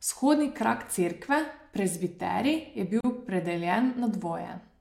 Vzhodni krak cerkve, prezbiterij, je bil predeljen na dvoje.